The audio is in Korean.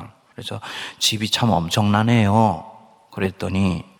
그래서 집이 참 엄청나네요. 그랬더니